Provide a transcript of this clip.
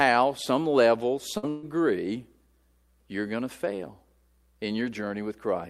some level, some degree, you're going to fail in your journey with Christ.